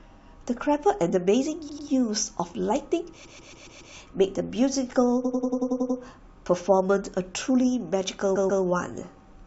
the clever and amazing use of lighting made the musical performance A truly magical one